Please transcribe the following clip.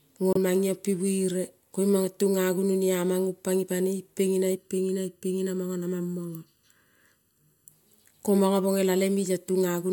nolman ion pibuere koin mono tuna gunoni, aman ko mono bonela leme ion tuna